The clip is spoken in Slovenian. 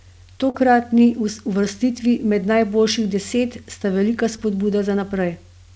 Tokratni uvrstitvi med najboljših deset sta velika spodbuda za naprej.